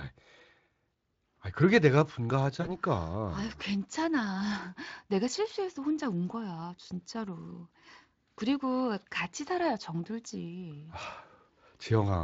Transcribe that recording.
아 그러게 내가 분가하자니까. 아유 괜찮아. 내가 실수해서 혼자 운 거야 진짜로. 그리고 같이 살아야 정들지. 아, 지영아